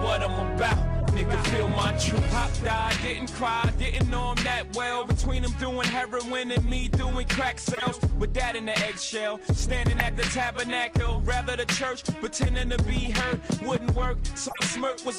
what I'm about nigga feel my truth. pop died, didn't cry, didn't know him that well between them doing heroin and me doing crack sales. With that in the eggshell, standing at the tabernacle, rather the church, pretending to be hurt wouldn't work. So a smirk was